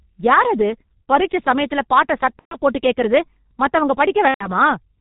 யாரது, பரிட்சை சமயத்துல பாட்டை சத்தமா போட்டு கேக்கறது? மத்தவங்க படிக்க வேண்டாமா...